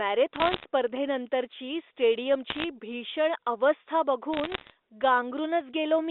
marathon स्पर्धेनंतरची स्टेडियमची भीषण अवस्था बघून गांगरूनच गेलो